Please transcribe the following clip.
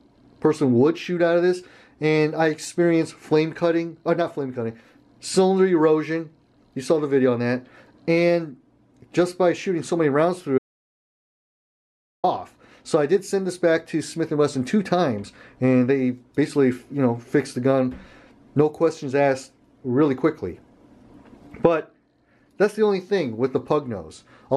person would shoot out of this. And I experienced flame cutting, or uh, not flame cutting, cylinder erosion. You saw the video on that. And just by shooting so many rounds through off. So I did send this back to Smith & Wesson two times, and they basically, you know, fixed the gun no questions asked really quickly. But that's the only thing with the pug nose.